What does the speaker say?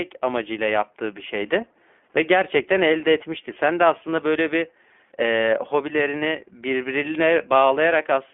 amacıyla yaptığı bir şeydi ve gerçekten elde etmişti. Sen de aslında böyle bir e, hobilerini birbirine bağlayarak aslında